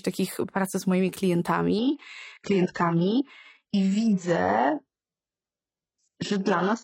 takich pracy z moimi klientami, klientkami i widzę, że dla nas